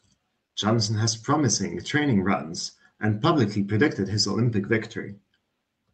Johnson had promising training runs and publicly predicted his Olympic victory.